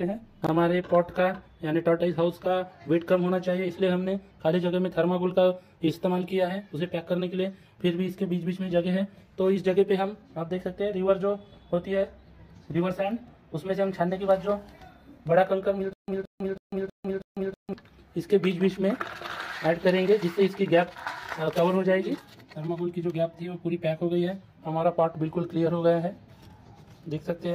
हैं हमारे पॉट का यानी टॉर्टाइज हाउस का वेट कम होना चाहिए इसलिए हमने खाली जगह में थर्माकोल का इस्तेमाल किया है उसे पैक करने के लिए फिर भी इसके बीच बीच में जगह है तो इस जगह पे हम आप देख सकते हैं रिवर जो होती है रिवर सैंड उसमें से हम छानने के बाद जो बड़ा कंकर मिलता इसके बीच बीच में ऐड करेंगे जिससे इसकी गैप कवर हो जाएगी थर्माकोल की जो गैप थी वो पूरी पैक हो गई है हमारा पार्ट बिल्कुल क्लियर हो गया है देख सकते हैं